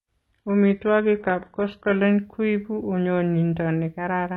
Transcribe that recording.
Omituokik Kap koskoleny kuibu onyinyinto nikararan.